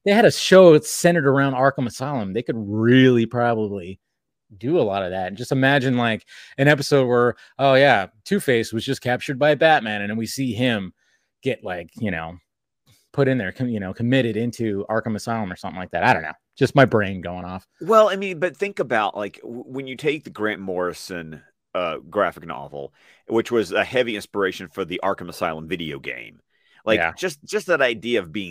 they had a show centered around Arkham Asylum. They could really probably do a lot of that. And just imagine like an episode where, oh yeah, Two Face was just captured by Batman, and then we see him get like you know put in there, you know, committed into Arkham Asylum or something like that. I don't know. Just my brain going off. Well, I mean, but think about like when you take the Grant Morrison uh, graphic novel, which was a heavy inspiration for the Arkham Asylum video game. Like yeah. just just that idea of being